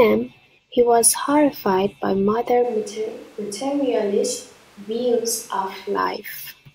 them, he was horrified by modern materialist views of life.